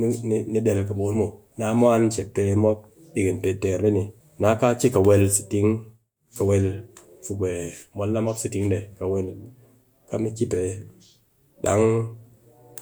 ni del kɨbukun muw. na mwan shipe mop dikin mee teer dee ni. Na ka ki kawel se ting, kawel fi mol na mop se ting dee, kawel, kaa mu ki pe dang